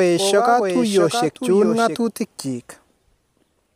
Kokakoesho katuyoishek chuun ngatutik chiik